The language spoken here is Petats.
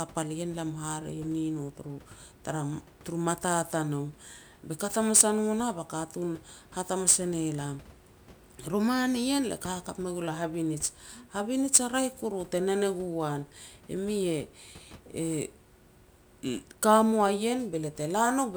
papal i ien, lam hare u nino turu mata tanou. Be kat hamas a no nah, ba katun e hat hamas e ne lam, "Roman ien, le ka hakap me gul a habinij, habinij a raeh kuru te nen e mi e ka mua ien be lia te la nouk be